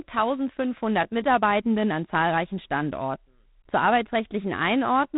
1500 Mitarbeitenden an zahlreichen Standorten. Zur arbeitsrechtlichen Einordnung